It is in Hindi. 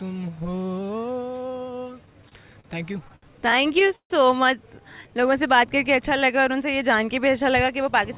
तुम हो thank you thank you so much लोगों से बात करके अच्छा लगा और उनसे ये जान के भी अच्छा लगा कि वो पाकिस्तानी